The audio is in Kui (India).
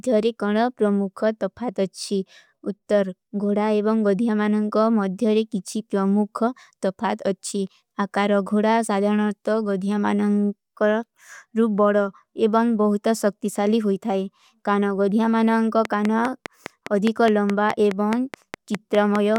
ମଧ୍ଯାରେ କାନ ପ୍ରମୁଖ ତଫାତ ଅଚ୍ଛୀ। ଉତ୍ତର, ଗୁରା ଏବଂ ଗୋଧିଯା ମାନଂଗ କା ମଧ୍ଯାରେ କିଚୀ ପ୍ରମୁଖ ତଫାତ ଅଚ୍ଛୀ। ଅକାର, ଗୁରା ସାଦ୍ଯାନର୍ତ ଗୋଧିଯା ମାନଂଗ କା ରୂପ ବଡ ଏବଂ ବହୁତ ସକ୍ତିସାଲୀ ହୁଈ ଥାଈ। କାନ ଗୋଧିଯା ମାନଂଗ କା କାନ ଅଧିକା ଲଂବା ଏବଂ ଚିତ୍ରମଯୋ